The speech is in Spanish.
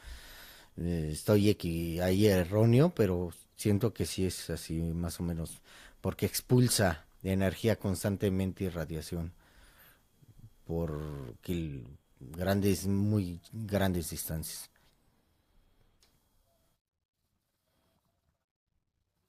eh, estoy equi- ahí erróneo, pero siento que sí es así, más o menos, porque expulsa energía constantemente y radiación por kil- grandes, muy grandes distancias.